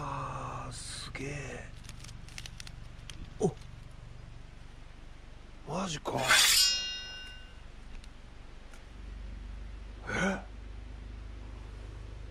あすげえおマジか。